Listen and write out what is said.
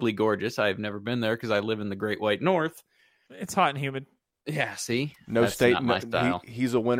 gorgeous. I've never been there because I live in the Great White North. It's hot and humid. Yeah, see, no That's state. No, he, he's a winner